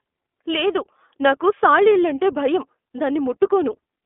లేదు! నాకు సాలీళ్ళంటే భయం. దాన్ని ముట్టుకోను.